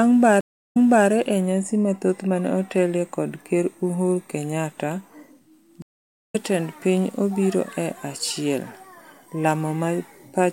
Bang' bare e nyasi mathoth mane otelie kod ker Uhur Kenyatta, jatend piny obiro e achiel. Lamo ma pacho